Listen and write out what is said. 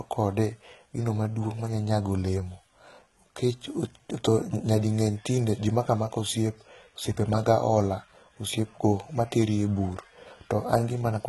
kode, gino maduong' ma nya nyago olemo, nikech nyading'eny tinde ji mako amako osiep, osiepe mag aola. Osiep kor, materi e bur, to an gima nakwongo